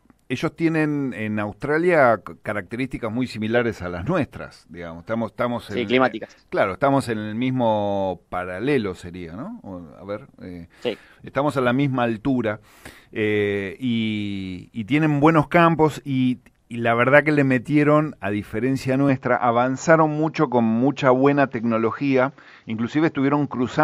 ellos tienen en Australia características muy similares a las nuestras, digamos. Estamos, estamos en, sí, climáticas. Claro, estamos en el mismo paralelo sería, ¿no? A ver, eh, sí. estamos a la misma altura y, tienen buenos campos y y la verdad que le metieron, a diferencia nuestra, avanzaron mucho con mucha buena tecnología, inclusive estuvieron cruzando